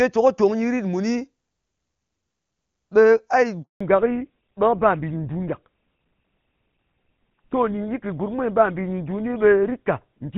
ko tong nyɨ rit muni, ɓe a yit gaki, ɓe kɨ bar mbì dùn-dun gàk. To nɗin yɨt kɨ gurm ko nyɨ bar mbì dùn-dunɨ, ɓe rit ka